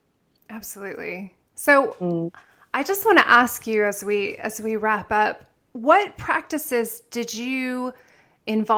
Absolutely. So mm. I just want to ask you as we as we wrap up, what practices did you involve?